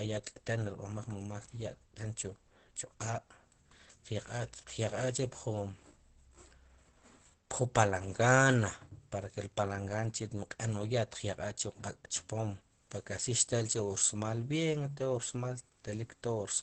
ya k'ten rb'amoj mamá, ya k'ten chu q'aaq', qyakaj k'chi' pun ju palangana, parque el palangana mq'en k'chi' wu ya' xtqyaqaj k'chi' wu ak' chpom, paraque así xtel k'chi' wursmal bien todo wursmal todo wursamal